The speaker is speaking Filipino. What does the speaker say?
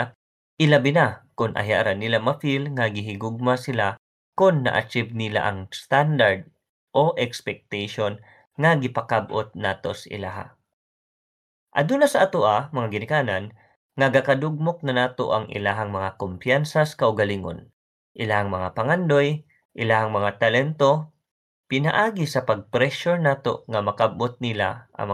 ilabi na kung ahiyara nila mafeel nga gihigugma sila kung na-achieve nila ang standard o expectation nga gipakabot natos ilaha. Aduna sa atoa ah, mga ginikanan nga gakadugmok na nato ang ilahang mga kumpiyansa kumpiyansas kaugalingon, ilahang mga pangandoy, ilahang mga talento Pinaagi sa pag-pressure nato nga makabot nila ang